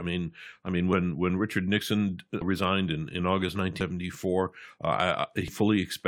mean i mean when when richard nixon resigned in, in august 1974 uh, I, I, he fully expected